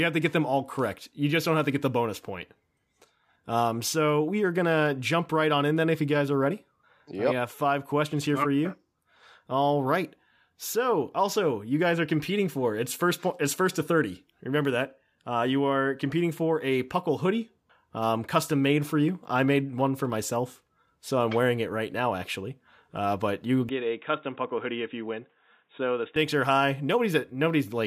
You have to get them all correct. You just don't have to get the bonus point. Um, so we are gonna jump right on in then if you guys are ready. Yep. I have five questions here for you. All right. So, also, you guys are competing for it's first po- it's first to thirty. Remember that. Uh, you are competing for a Puckle hoodie, um, custom made for you. I made one for myself, so I'm wearing it right now, actually. Uh, but you get a custom Puckle hoodie if you win. So the stakes are high. Nobody's at, nobody's like